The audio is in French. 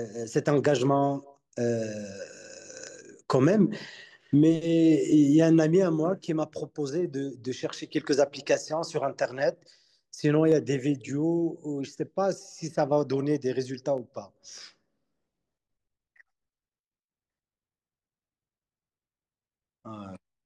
euh, cet engagement euh, quand même. Mais il y a un ami à moi qui m'a proposé de, de chercher quelques applications sur Internet. Sinon, il y a des vidéos où je ne sais pas si ça va donner des résultats ou pas. Ah,